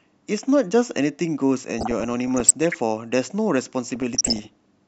it's not just anything goes and you're anonymous therefore there's no responsibility